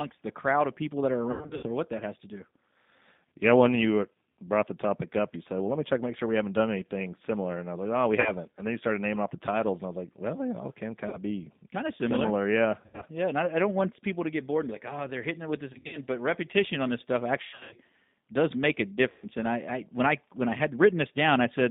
amongst the crowd of people that are around us or what that has to do. Yeah, when you brought the topic up, you said, "Well, let me check, make sure we haven't done anything similar." And I was like, "Oh, we haven't." And then you started naming off the titles, and I was like, "Well, they all can kind of be kind of similar. similar. yeah, yeah, yeah." And I, I, don't want people to get bored and be like, "Oh, they're hitting it with this again." But repetition on this stuff actually does make a difference. And I, I when I when I had written this down, I said